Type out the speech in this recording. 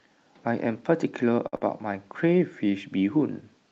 I am particular about my Crayfish BeeHoon